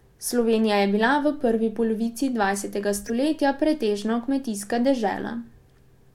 Slovenija je bila v prvi polovici dvajsetega stoletja pretežno kmetijska dežela.